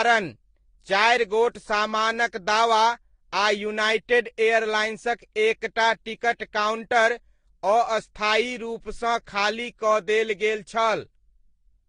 कारण, चारि गोट सामानक दावा आ यूनाइटेड एयरलाइन्सक एक टा टिकट काउण्टर अस्थायी रूपसँ खाली कऽ देल गेल छल।